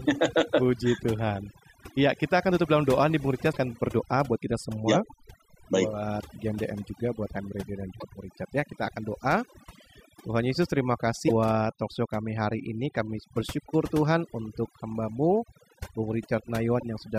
Puji Tuhan. Iya, kita akan tutup dalam doa nih Bung Richard. akan berdoa buat kita semua. Ya. Baik. Buat GMDM juga, buat Ham Radio dan Bung Richard ya. Kita akan doa. Tuhan Yesus terima kasih buat talk show kami hari ini. Kami bersyukur Tuhan untuk hambamu Bung Richard Nayon yang sudah